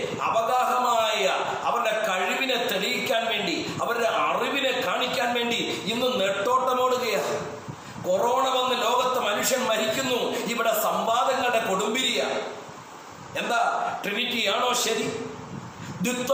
അവഗാഹമായ അവരുടെ കഴിവിനെ തെളിയിക്കാൻ വേണ്ടി അവരുടെ അറിവിനെ കാണിക്കാൻ വേണ്ടി ഇന്ന് നെട്ടോട്ടമോടുകയാണ് കൊറോണ വന്ന് ലോകത്ത് മനുഷ്യൻ മരിക്കുന്നു ഇവിടെ സംവാദങ്ങളുടെ കൊടുമ്പിരിയാണ് എന്താ ട്രിനിറ്റിയാണോ ശരി